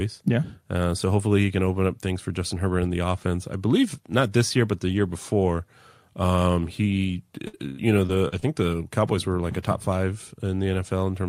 Yeah. Uh, so hopefully he can open up things for Justin Herbert in the offense. I believe not this year, but the year before. Um, he, uh, you know, the I think the Cowboys were like a top five in the NFL in terms